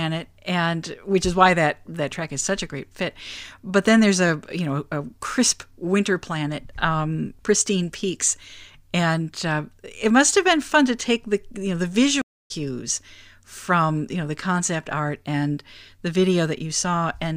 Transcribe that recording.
planet and which is why that that track is such a great fit but then there's a you know a crisp winter planet um, pristine peaks and uh, it must have been fun to take the you know the visual cues from you know the concept art and the video that you saw and